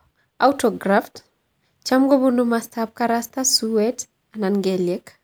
Autograft cham ko ponu mastap karasta, suwet , anan kelyek.